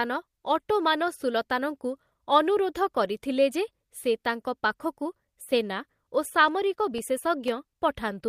Ottoman ସୁଲତାନଙ୍କୁ ଅନୁରୋଧ କରିଥିଲେ ଯେ ସେ ତାଙ୍କ ପାଖକୁ ସେନା ଓ ସାମରିକ ବିଶେଷଜ୍ଞ ପଠାନ୍ତୁ